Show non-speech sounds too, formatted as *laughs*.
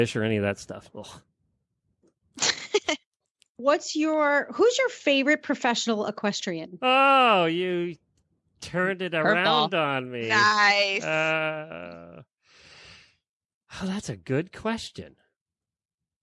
or any of that stuff. *laughs* What's your who's your favorite professional equestrian? Oh, you turned it Purple. around on me. Nice. Uh, oh, that's a good question.